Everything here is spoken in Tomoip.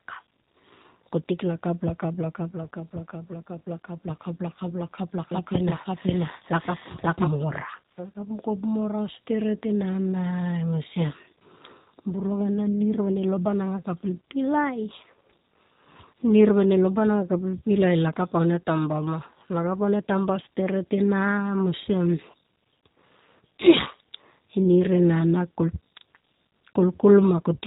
lakap. Kotik lakap, lakap, lakap, lakap, lakap, lakap mo pu ra lakap mung ko pu mo ra, lakap mung ko pu ma ra steret ena na em osem. Burong ana nir ve nelo ban anga ka pilpilai nir va ne loban anga ka pilpilai lakap au nia tamba ma, lakap aunia tam ba steret ena osem nir ena na kolkol ma katik